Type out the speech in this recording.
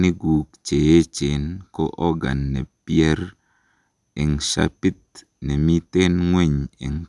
Cheechen ko organ ne pear en shapit nemiten ngweny en